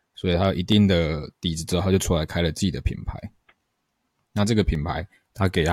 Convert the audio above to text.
所以他有一定的底子之后，他就出来开了自己的品牌。那这个品牌，他给